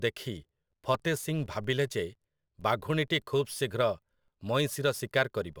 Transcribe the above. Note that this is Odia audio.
ଦେଖି ଫତେ ସିଂ ଭାବିଲେ ଯେ ବାଘୁଣୀଟି ଖୁବ୍ ଶୀଘ୍ର ମଇଁଷିର ଶିକାର କରିବ ।